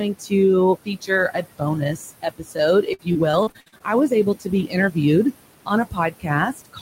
to feature a bonus episode, if you will. I was able to be interviewed on a podcast